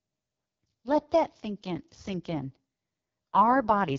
Let that sink in, sink in. Our bodies,